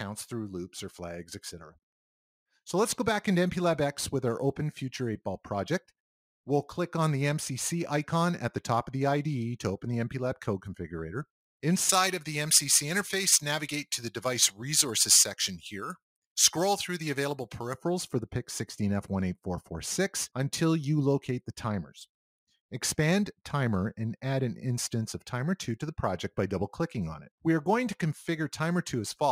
counts through loops or flags, etc. So let's go back into MPLAB X with our Open Future 8-Ball project. We'll click on the MCC icon at the top of the IDE to open the MPLAB code configurator. Inside of the MCC interface, navigate to the Device Resources section here. Scroll through the available peripherals for the PIC16F18446 until you locate the timers. Expand timer and add an instance of timer2 to the project by double clicking on it. We are going to configure timer2 as